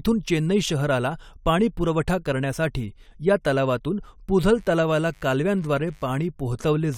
जिथून चेन्नई शहराला पाणीपुरवठा करण्यासाठी या तलावातून पुझल तलावाला कालव्यांद्वारे पाणी पोहचवले